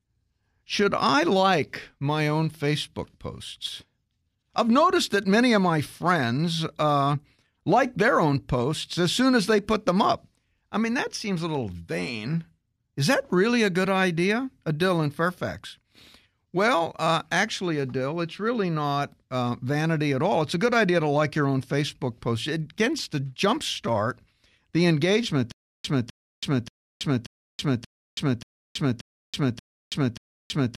should I like my own Facebook posts? I've noticed that many of my friends uh, like their own posts as soon as they put them up. I mean, that seems a little vain. Is that really a good idea? Adil in Fairfax. Well, uh, actually, Adil, it's really not uh, vanity at all. It's a good idea to like your own Facebook posts. It gets to jumpstart the engagement that's